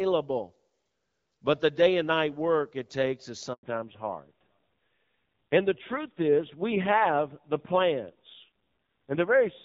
available. But the day and night work it takes is sometimes hard. And the truth is, we have the plans. And they're very